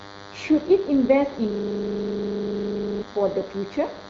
should it invest in for the future